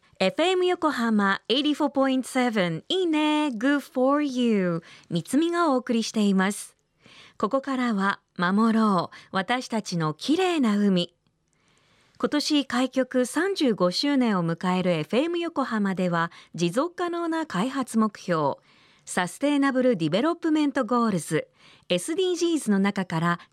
FM 横浜84.7いいね Good for you 三つみがお送りしていますここからは守ろう私たちの綺麗な海今年開局35周年を迎える FM 横浜では持続可能な開発目標サステイナブル・ディベロップメント・ゴールズ SDGs の中から